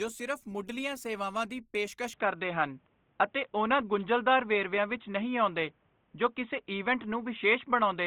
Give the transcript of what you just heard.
ਜੋ ਸਿਰਫ਼ ਮੁਢਲੀਆਂ ਸੇਵਾਵਾਂ ਦੀ ਪੇਸ਼ਕਸ਼ ਕਰਦੇ ਹਨ ਅਤੇ ਉਹਨਾਂ ਗੁੰਝਲਦਾਰ ਵੇਰਵਿਆਂ ਵਿੱਚ ਨਹੀਂ ਆਉਂਦੇ ਜੋ ਕਿਸੇ ਇਵੈਂਟ ਨੂੰ ਵਿਸ਼ੇਸ਼ ਬਣਾਉਂਦੇ